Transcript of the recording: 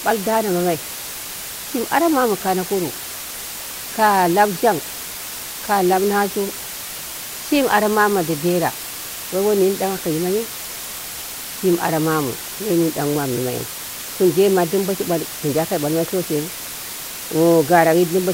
ɓwal dana mamai shini ara mamu kanakuru, ka labjang ka lab nashi, shimi ara mamu ma dede ra, woi wunduwoi nini dang aka yimai yiu, shimi ara mamu woi wunduwoi nini ɗang an yimaiyiu, karjei ma ɗɨm boshi ɓwal kurjei aka ɓwalmai shosheiru oh garayi ɗɨm boko